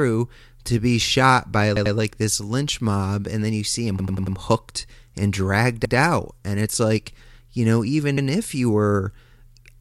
through to be shot by like this lynch mob. And then you see him hooked and dragged out. And it's like, you know, even if you were